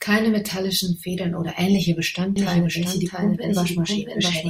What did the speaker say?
Keine metallischen Federn oder ähnliche Bestandteile, welche die Pumpe in Waschmaschinen beschädigen